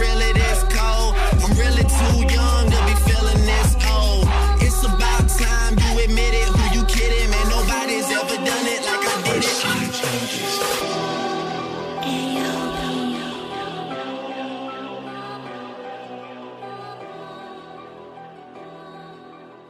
really this cold? I'm really too young to be feeling this old. It's about time you admit it. Who you kidding? Man, nobody's ever done it like I did it.